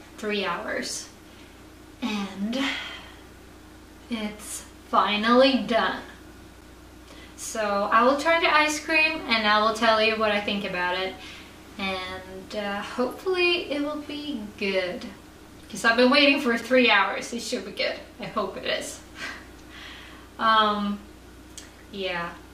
three hours. And it's finally done. So I will try the ice cream and I will tell you what I think about it. And uh, hopefully it will be good. Because I've been waiting for three hours. It should be good. I hope it is. um, yeah